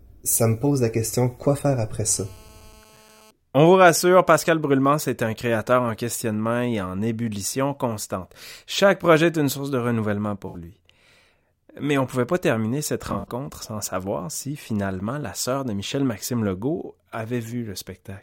ça me pose la question, quoi faire après ça on vous rassure, Pascal Brûlement, c'est un créateur en questionnement et en ébullition constante. Chaque projet est une source de renouvellement pour lui. Mais on ne pouvait pas terminer cette rencontre sans savoir si finalement la sœur de Michel Maxime Legault avait vu le spectacle